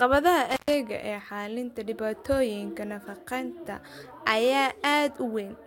Caqabadaha adag ee xallinta dhibaatooyinka nafaqeynta ayaa aad u weyn.